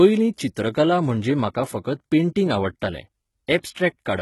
पयलीं चित्रकला म्हणजे म्हाका फकत पँटिग आवडटालें, एब्सट्रॅक्ट काडप.